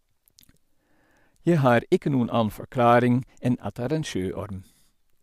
Jeg har ikke noen annen forklaring enn at det er en sjøorm.